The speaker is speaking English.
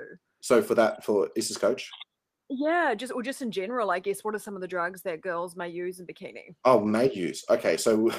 So, for that, for Issa's coach? Yeah, just or just in general, I guess. What are some of the drugs that girls may use in bikini? Oh, may use. Okay, so